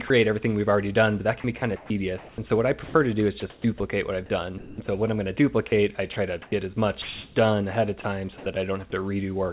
recreate everything we've already done, but that can be kind of tedious. And so what I prefer to do is just duplicate what I've done. And so what I'm going to duplicate, I try to get as much done ahead of time so that I don't have to redo work